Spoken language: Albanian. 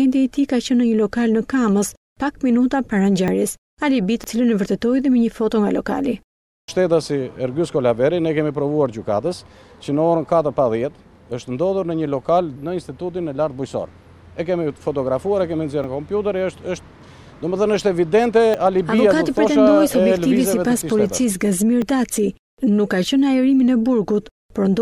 klienti i tij ka qenë në një lokal në Kamës pak minuta para ngjarjes, alibi cilë e vërtetoi dhe me një foto nga lokali. Shteta si Ergjus Kolaveri, ne kemi provuar gjukatës, që në orën 4.10 është ndodhur në një lokal në institutin e lartë bujësorë. E kemi fotografuar, e kemi nëzirë në kompjuter, e është, do më dhe nështë evidente, alibia, të fosha e lëvizëve të kishtetër. Avokati pretendoj së i pas policis Gazmir Daci, nuk a qënë në aerimi në burgut, për